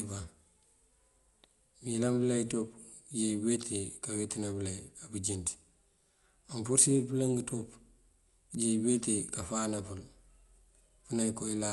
ban. Mëyëlan belay ţop kënjeej búuweeti kaweetina belay abunjënţ. Apurësir pëlënk ţop kënjeej búuweeti kafawuna pël kampënan inko iláar